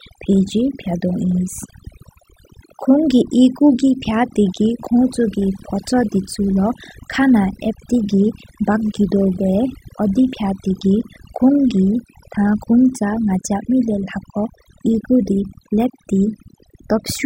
ཁོ་རང་འེ་ཁོ་གི། ཕ་ཏེ་གི་ཁོང་གི་ཕོ་ཕོ་གི་སངས་ལོ་སྡོ་མཉེ་བསྟོར། བཀྲ་བཀྲ་གྲོད་བའི་འལ་རྐ་ཁོང་གི་བཀལ། ནག་ཅ་མ་ལས་བལ་བསྟན་ཨ་ཁོ་ཟད་ཀ་དང་། ལྷོ་ལྷོར་ཚེར་ཡི་ཧེལ་འབྲིད་བཀྱེ་བསྲོ།